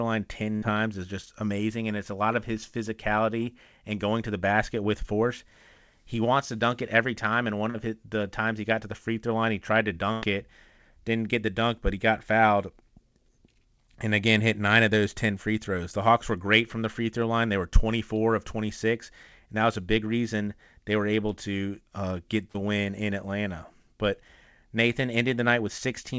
line ten times is just amazing, and it's a lot of his physicality and going to the basket with force. He wants to dunk it every time, and one of his, the times he got to the free throw line, he tried to dunk it didn't get the dunk, but he got fouled. And again, hit nine of those 10 free throws. The Hawks were great from the free throw line. They were 24 of 26. And that was a big reason they were able to uh, get the win in Atlanta. But Nathan ended the night with 16